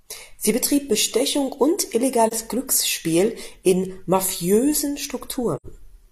Sie betrieb Bestechung und illegales Glücksspiel in „mafiösen Strukturen“.